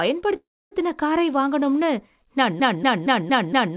பயன்படுத்தின காரை வாங்கனும்னு நான்